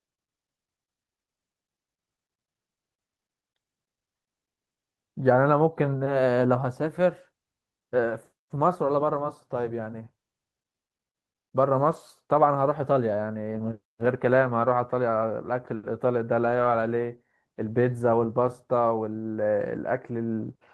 يعني انا ممكن آه، لو هسافر آه، في مصر ولا بره مصر طيب يعني بره مصر طبعا هروح ايطاليا يعني من غير كلام هروح ايطاليا الاكل الايطالي ده لا يعلى عليه البيتزا والباستا والاكل